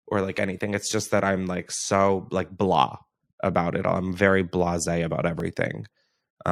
or like anything. It's just that I'm like so like blah about it I'm very blasé about everything.